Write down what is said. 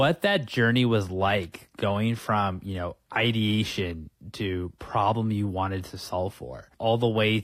that journey was like going from, you know, ideation to problem you wanted to solve for, all the way